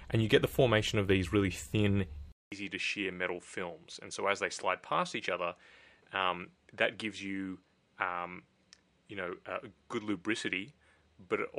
and you get the formation of these really thin, easy to shear metal films. And so as they slide past each other, um, that gives you um, you know, uh, good lubricity, but it